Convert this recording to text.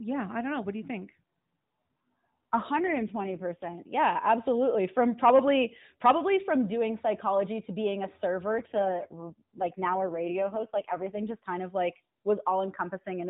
yeah, I don't know, what do you think? 120%. Yeah, absolutely. From probably probably from doing psychology to being a server to like now a radio host, like everything just kind of like was all encompassing and